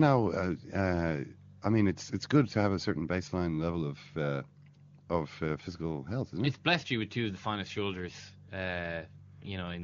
know, uh, uh, I mean, it's it's good to have a certain baseline level of uh, of uh, physical health, isn't it? It's blessed you with two of the finest shoulders uh, you know, in